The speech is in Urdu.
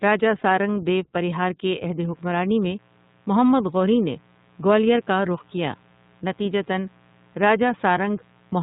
راجہ سارنگ دیو پریہار کے عہد حکمرانی میں محمد غوری نے گوالیار کا رخ کیا، نتیجتاً راجہ سارنگ